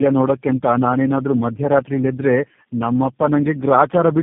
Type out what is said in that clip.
ನೋಡಕ್ಕೇಂತ ನಾನೇನಾದ್ರೂ ಮಧ್ಯರಾತ್ರಿಲ್ ಎದ್ರೆ ನಮ್ಮಪ್ಪ ನಂಗೆ ಗ್ರಾಚಾರ